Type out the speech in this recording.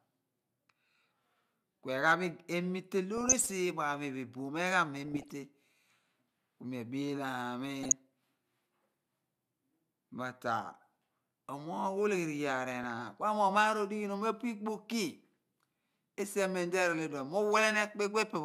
Egham emitee, loor esi iyaar phe phen pho eboom egham emitee, ku mi agbiilha amiin. Mo omolgh oleghiniyaar enaan kuanighe a pu ikpoki. Ku esi iduon pho, mi uwhileni ekpuphe pe